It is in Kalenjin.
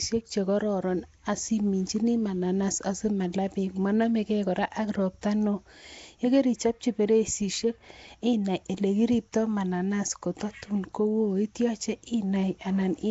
che kororon asiminjini mananas asimala beek manamegei kora ak robta neoo. Igeri ichopchi feresishek inai ile kiribtoi mananas kotatun ko oit yache inani anan